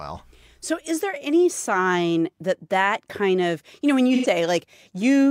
well. So, is there any sign that that kind of, you know, when you say like you